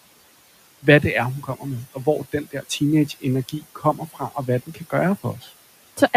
hvad det er, hun kommer med, og hvor den der teenage-energi kommer fra, og hvad den kan gøre for os. Så er